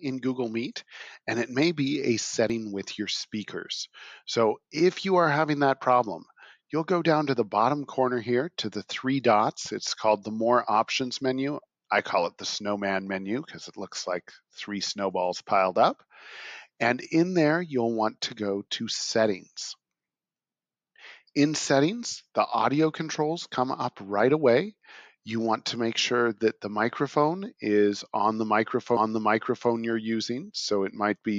in Google Meet, and it may be a setting with your speakers. So if you are having that problem, you'll go down to the bottom corner here to the three dots. It's called the More Options menu. I call it the snowman menu because it looks like three snowballs piled up. And in there, you'll want to go to settings. In settings, the audio controls come up right away. You want to make sure that the microphone is on the microphone you're using. So it might be